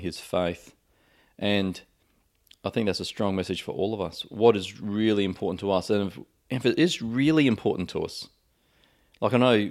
his faith. And I think that's a strong message for all of us. What is really important to us, and if, if it is really important to us, like I know